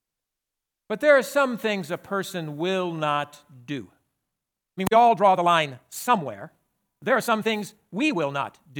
But there are some things a person will not do. I mean, we all draw the line somewhere. There are some things we will not